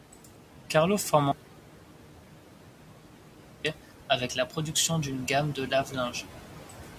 Carlo Formentini avec la production d'une gamme de lave-linges.